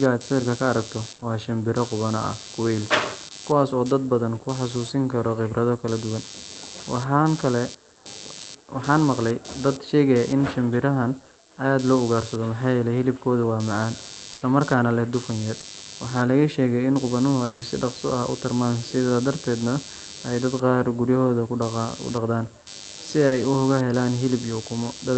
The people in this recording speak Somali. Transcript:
aad sawirka ka aragto waa shinbiraha qubanaha ah quails kuwaas oo dad badan ku xasuusin kara khibrado kala duwan. Waxaan maqlay dad sheegaya in shinbirahan aad loo ugaarsado maxaa yeelay hilibkooda waa macaan, isla markaana leh dufan yar. Waxaa la ii sheegay in qubanuhu si dhaqso ah u tarmaan, sidaas darteedna ay dadka qaar guryahooda ku dhaqdaan si ay uga helaan hilib iyo ukumo.